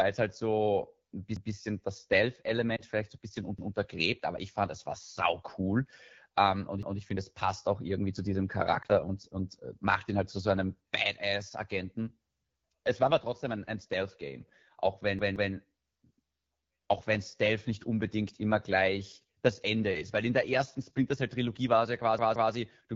weil es halt so ein bisschen das Stealth-Element vielleicht so ein bisschen untergräbt, aber ich fand, es war sau cool. Ähm, und ich finde, es passt auch irgendwie zu diesem Charakter und, und äh, macht ihn halt zu so einem Badass-Agenten. Es war aber trotzdem ein, ein Stealth-Game, auch wenn, auch wenn Stealth nicht unbedingt immer gleich das Ende ist. Weil in der ersten Splinter Cell-Trilogie war es ja quasi, du